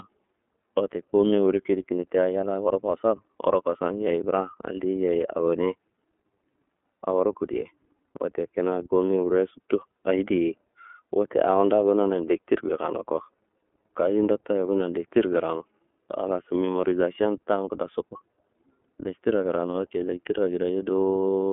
wote kawu mewu wuri kilkil tia yalla wuro kosowo. Wuro kosuwan ayi gra? Andiyi yeyi awone aworo kude, wote kina kawu mewu wuria suntu ayi diyei? Wote awonda kona nilektir krano ko. Kaye ndottoye kona lektir krano, halas memorizaziyo tangu dasu. Lektirra krano, wote lektirra krayei dowowowowo